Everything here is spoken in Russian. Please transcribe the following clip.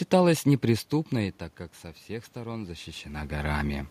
считалась неприступной, так как со всех сторон защищена горами.